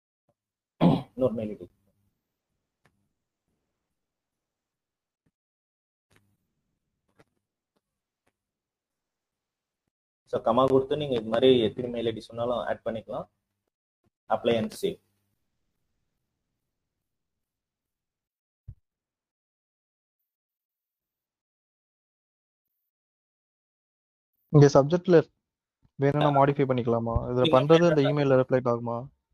normality. So comma கொடுத்து நீங்கள் இது மாதிரி எத்தனை மெயில் ஐடி சொன்னாலும் ஆட் பண்ணிக்கலாம் அப்ளை அண்ட் சேவ் இங்க சப்ஜெக்ட்ல என்ன மாடிஃபை பண்ணிக்கலாமா இதுல பண்றது இந்த இமெயில்ல ரிப்ளை ஆகுமா